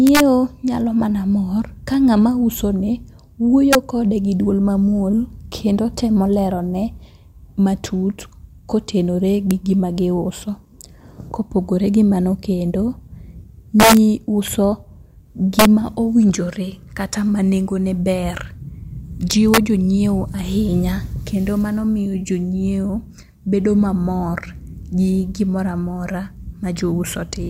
Janyiewo nyalo mana mor ka ng'ama usone, wuoyo kode gi dwol mamuol kendo temo lerone matut kotenore gi gima giuso. Kopogore gi mano kendo, gima owinjore kata ma nengone ber, jiwo jonyiewo ahinya kendo mano miyo jonyiewo bedo mamor gi gimoro amora ma jouso